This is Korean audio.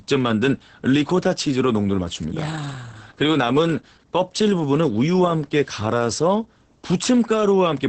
직접 만든 리코타 치즈로 농도를 맞춥니다. 야. 그리고 남은 껍질 부분은 우유와 함께 갈아서 부침가루와 함께